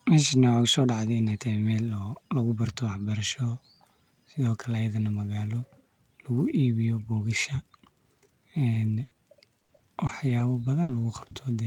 Meshani waxaa igu sodacde in ee taho meel lagu barto wax barasho sithokale iyadhana magalo lagu ibiyo bugasha ee wax yaba badan lagu qabto de